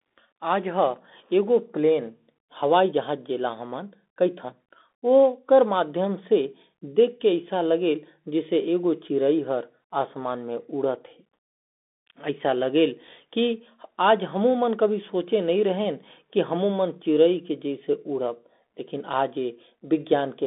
हवाई जहाज ल देख के ऐसा लगेल की एक गो चिराई हर आसमान में उड़त है। आज हमू मन कभी नहीं सोचे रहें कि हमन भी चिराई नियर कहीं भी उड़ के